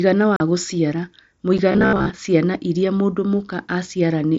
Mũigana wa gũciara - mũigana wa ciana iria mũndũ mũka araciara nĩ